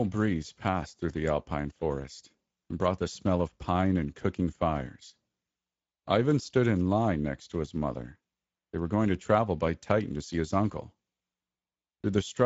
breeze passed through the alpine forest and brought the smell of pine and cooking fires. Ivan stood in line next to his mother, they were going to travel by Titan to see his uncle. Through the struts